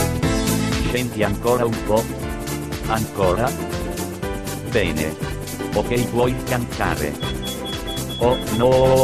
Senti ancora un po'. Ancora. Bene. Ok puoi scansare. Oh